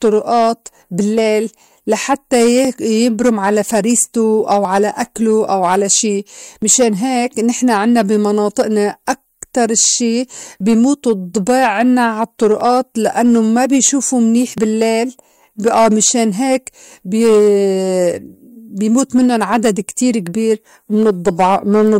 الطُّرقات باللّيل لحتّى يا- يبرُم على فريسته أو على أكله أو على شي. مِشان هيك نِحن عِنّا بي مناطقنا أكتر اشّي بيموتو الضّباع عِنّا الطُّرقات لإنّو ما بي شوفوا منيح باللّيل. بئى مِشان هيك بيا- بي موت مِنّن عدد كتير كبير من الضّباع من